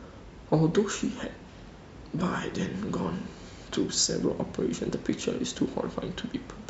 although she had by then gone through several operations the picture is too horrifying to be